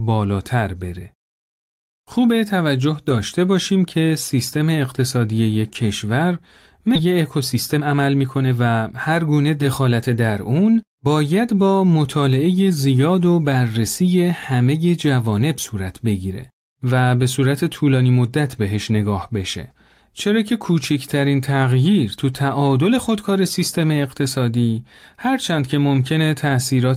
بالاتر بره. خوبه توجه داشته باشیم که سیستم اقتصادی یک کشور مثل یه اکوسیستم عمل میکنه و هر گونه دخالت در اون باید با مطالعه زیاد و بررسی همه جوانب صورت بگیره. و به صورت طولانی مدت بهش نگاه بشه چرا که کوچکترین تغییر تو تعادل خودکار سیستم اقتصادی هرچند که ممکنه تأثیرات